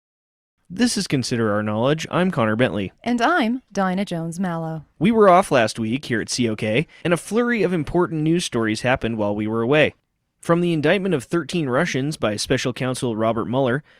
This is Consider Our Knowledge. I'm Connor Bentley. And I'm Dinah Jones Mallow. We were off last week here at COK, and a flurry of important news stories happened while we were away. From the indictment of 13 Russians by special counsel Robert Mueller